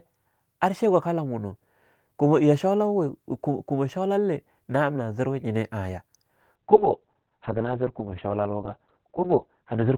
ar shei gwakala monu? Kuma ya sholawawe kuma..kuma sholale na amna zirwa nyine ahyah? Kwabo haganan zir kuma sholaLwuga, kwabo hanah zir